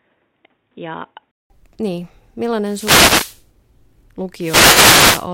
Ja et, niin, millainen sun lukioaika